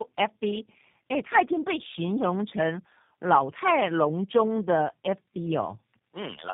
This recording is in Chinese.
（FB） 哎，它已经被形容成老态龙钟的 FB 哦。嗯，老